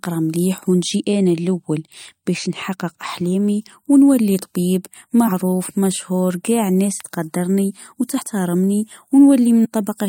مليح ونجي انا الاول باش نحقق احلامنا ونولي طبيب معروف مشهور تع الناس قدرنا وتحتارمني ونولي من الطبقة